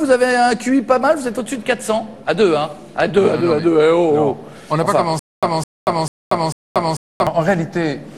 vous avez un QI pas mal, vous êtes au-dessus de 400. À deux, hein À deux, à deux, à deux. On n'a pas commencé En, réalité,